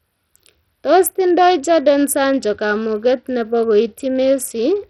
Tos tindoi Jadon Sancho kamuket nebo koityi Messi